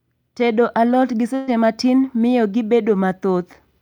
Tedo alot gi seche matin mio gibedo mathoth